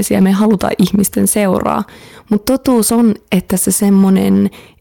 me halutaan ihmisten seuraa. Mutta totuus on, että se semmoinen